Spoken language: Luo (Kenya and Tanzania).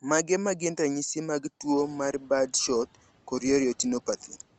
Mage magin ranyisi mag tuo mar Birdshot chorioretinopathy?